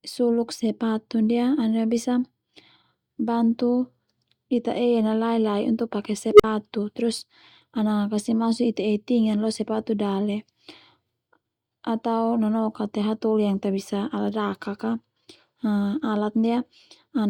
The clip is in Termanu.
suluk sepatu ndia ana bisa bantu Ita en lai-lai untuk pake sepatu terus ana kasi masuk Ita ei tingan lo sepatu dale, atau nanoka te hatoli yang tabisa ala dakak a alat ndia ana